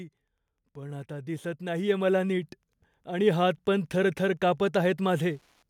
पण आता दिसत नाहीये मला नीट आणि हात पण थरथर कापत आहेत माझे.